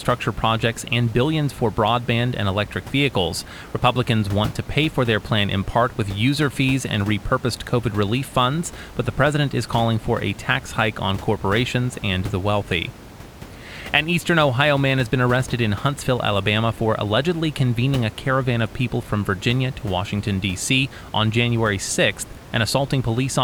infrastructure projects and billions for broadband and electric vehicles. Republicans want to pay for their plan in part with user fees and repurposed COVID relief funds, but the president is calling for a tax hike on corporations and the wealthy. An Eastern Ohio man has been arrested in Huntsville, Alabama for allegedly convening a caravan of people from Virginia to Washington, D.C. on January 6th and assaulting police